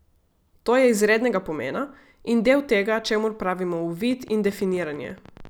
To je izrednega pomena in del tega, čemur pravimo uvid in definiranje.